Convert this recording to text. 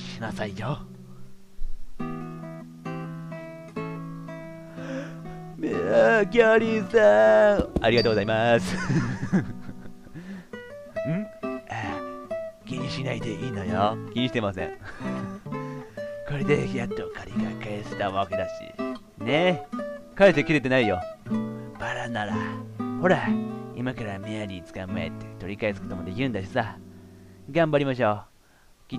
しなさいよ。ギャリーさんありがとうございます んにしないでいいのよ。気にしてません。これでやっと借りが返せたわけだし。ねえ、返せきれてないよ。バラなら、ほら、今からメアリー捕まえて取り返すこともできるんだしさ。頑張りましょう。きっ